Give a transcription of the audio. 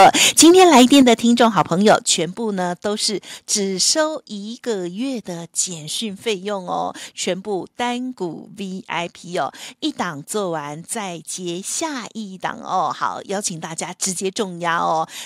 今天来电的听众好朋友，全部呢都是只收一个月的简讯费用哦，全部单股 VIP 哦，一档做完再接下一档哦。好，邀请大家直接中压哦，